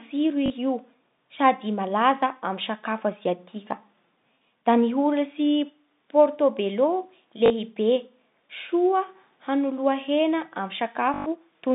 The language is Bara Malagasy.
matsiro i io sady malaza amin'ny sakafo aziatika. Da ny holatsy pôrtôbelô lehibe soa hanoloa hena amin'ny sakafo toy